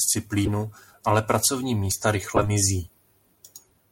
disciplínu, ale pracovní místa rychle mizí.